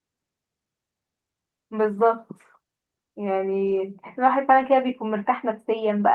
بالظبط يعني الواحد فعلا كده بيكون مرتاح نفسيا